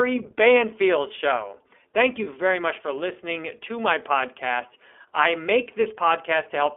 Banfield Show. Thank you very much for listening to my podcast. I make this podcast to help